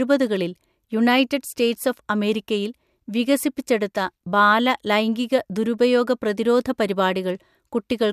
United States of അമേരിക്കയിൽ വികസിപ്പിച്ചെടുത്ത ബാല ലൈംഗിക ദുരുപയോഗ പ്രതിരോധ പരിപാടികൾ കുട്ടികൾക്ക്